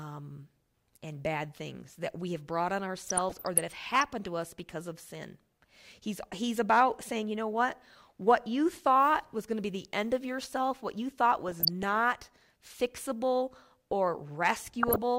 um, and bad things that we have brought on ourselves or that have happened to us because of sin. He's, he's about saying, you know what? What you thought was going to be the end of yourself, what you thought was not fixable or rescuable,